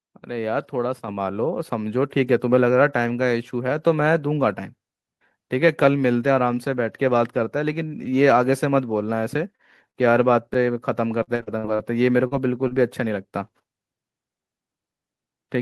अरे यार थोड़ा संभालो समझो ठीक है तुम्हें लग रहा है टाइम का इशू है तो मैं दूंगा टाइम ठीक है कल मिलते हैं आराम से बैठ के बात करते हैं लेकिन ये आगे से मत बोलना ऐसे कि हर बात पे ख़त्म करते ख़त्म करते ये मेरे को बिल्कुल भी अच्छा नहीं लगता ठीक